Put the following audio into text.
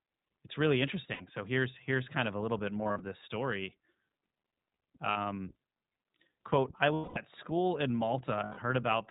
it's really interesting. So here's here's kind of a little bit more of this story. Um, quote, I at school in Malta heard about